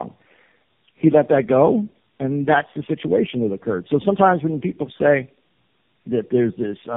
He let that go, and that's the situation that occurred. So sometimes when people say that there's this